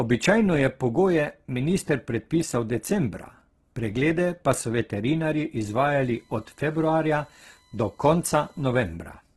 Običajno je pogoje minister predpisal decembra, preglede pa so veterinarji izvajali od februarja do konca novembra.